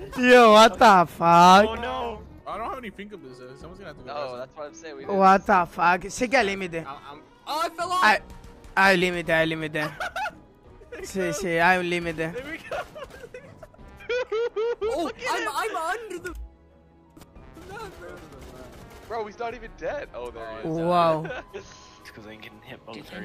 Yo, what the fuck? Oh, no. I don't have any finger boots, someone's gonna have to go. Oh, no, that's what I'm saying. We what the fuck? Shake a limit. Oh, I fell off! I, I limited. I limit. See, see, I'm limited. There we go. oh, I'm, I'm under the. Bro, he's not even dead. Oh, there he is. Wow. because they can hit both right